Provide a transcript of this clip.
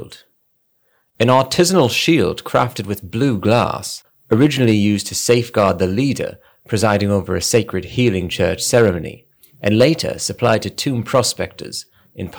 An artisanal shield crafted with blue glass, originally used to safeguard the leader presiding over a sacred healing church ceremony, and later supplied to tomb prospectors, in